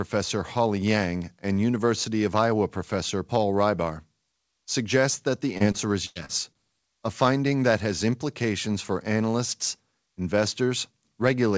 professor Holly Yang and University of Iowa professor Paul Hribar suggests that the answer is yes, a finding that has implications for analysts, investors,